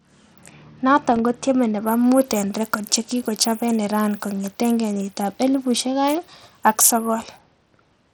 Naton ko tiemet nepo mut en record chekokichap en Iran kongeteng keyit ap 2009